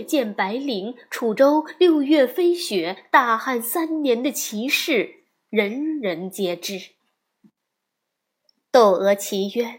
溅白绫，楚州六月飞雪，大旱三年的奇事，人人皆知。窦娥奇冤